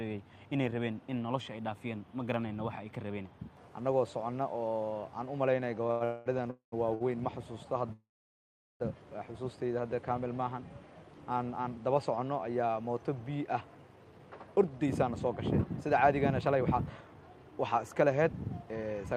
sheegay inay rabeen in nolosha ay dhaafiyeen ma garanayna waxa ay ka rabeen annagoo soconno oo aan u malaynaya gawaaridan waaweyn ma xusuusto hadda xusuustayda hadda kaamil maahan aan aan daba soconno ayaa mooto bii ah ordaysaana soo gashay sida caadigana shalay waxaa waxaa iska lahayd